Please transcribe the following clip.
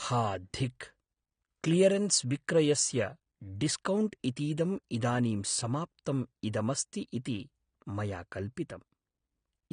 हा धिक् क्लियरेन्स् विक्रयस्य डिस्कौण्ट् इतीदं इदानीं समाप्तम् इदमस्ति इति मया कल्पितम्,